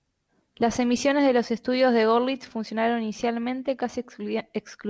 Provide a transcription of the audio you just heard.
Las emisiones de los estudios de Görlitz funcionaron inicialmente casi